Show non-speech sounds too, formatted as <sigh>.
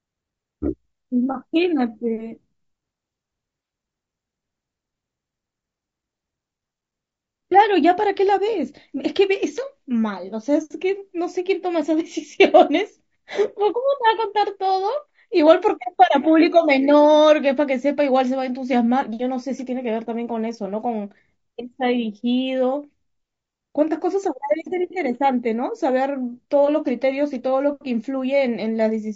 imagínate. Claro, ya para qué la ves. Es que ve- eso mal, o sea, es que no sé quién toma esas <laughs> decisiones. ¿O ¿Cómo te va a contar todo? Igual porque es para público menor, que es para que sepa, igual se va a entusiasmar. Yo no sé si tiene que ver también con eso, ¿no? Con quién está dirigido ¿Cuántas cosas habrá? Debe ser interesante, ¿no? Saber todos los criterios y todo lo que influye en, en las decisiones